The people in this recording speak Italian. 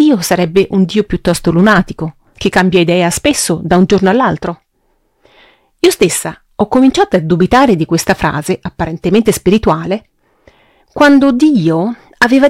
Dio sarebbe un Dio piuttosto lunatico, che cambia idea spesso da un giorno all'altro. Io stessa ho cominciato a dubitare di questa frase, apparentemente spirituale, quando Dio aveva